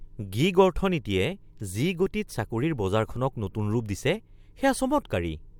Gig অৰ্থনীতিয়ে যি গতিত চাকৰিৰ বজাৰখনক নতুন ৰূপ দিছে সেয়া চমৎকাৰী।